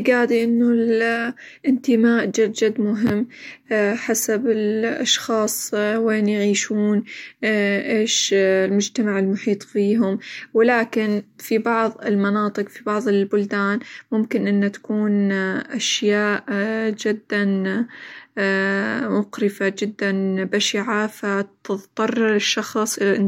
اعتقادي إنه -ال- الانتماء جد جد مهم حسب الأشخاص وين يعيشون؟ إيش المجتمع المحيط فيهم؟ ولكن في بعظ المناطق، في بعظ البلدان ممكن إنه تكون أشياء جدًا مقرفة، جدًا بشعة؛ فتظطر الشخص إلى